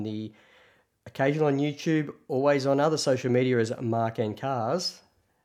the occasional on YouTube, always on other social media as Mark and Cars.